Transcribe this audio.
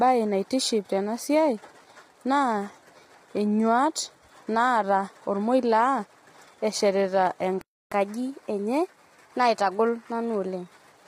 ebae naitiship tena siai, naa inyuaat naata ormoila eshetita enkaji enye, naitagol nanu oleng.